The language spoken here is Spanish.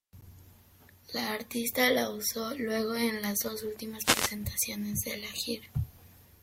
La artista la usó luego en las dos últimas presentaciones de la gira.